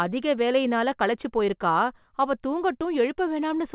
அதிக வேலையினால களைச்சுப் போயிருக்கா, அவ தூங்கட்டும், எழுப்ப வேணாம்னு